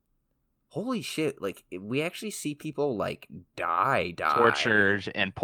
holy shit! Like we actually see people like die, die, tortured and